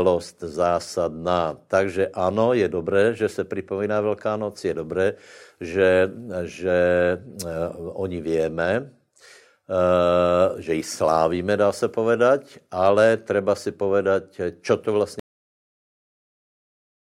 událost zásadná. Takže ano, je dobré, že se připomíná Velká noc, je dobré, že, že eh, o ní víme, eh, že ji slávíme, dá se povedať, ale treba si povedať, čo to vlastně